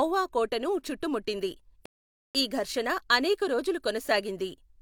ఔవా కోటను చుట్టుముట్టింది, ఈ ఘర్షణ అనేక రోజులు కొనసాగింది.